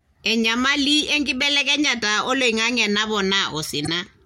enyamali enkibelekenyata oloingange napoona osina